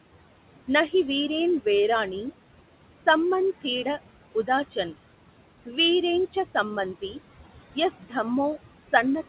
నహి వీరేన్ వేరాణి, సమ్మన్ తీఢ ఉదాచన్, వీరేన్ చ సమ్మంతి, ఎస్ ధమ్మో సన్నతనో.